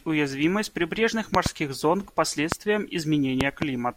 уязвимость прибрежных морских зон к последствиям изменения климата.